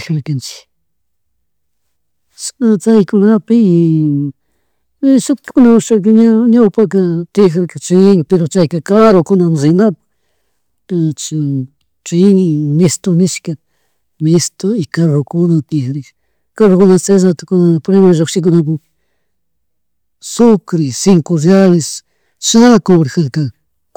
yuyarijalakanchik chishna chaykunapi y shuktikunaka rishaka ña ñawpaka tiyarjarka tren pero chayka karukunata rinata y chay tren y nishkata, y carro kunata tiyajarka carro kuna chay rato kuna primer llushikunnapuk sucre cinco reales chashnala cobrajarka